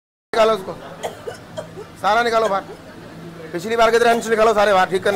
निकालो उसको सारा निकालो बाहर पिछली बार के तरह अंश निकालो सारे बाहर ठीक करना